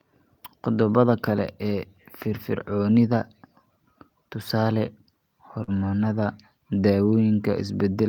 Qodobbada kale ee firfircoonida (tusaale, hormoonnada, daawooyinka, isbeddelka